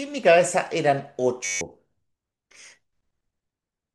en mi cabeza eran ocho?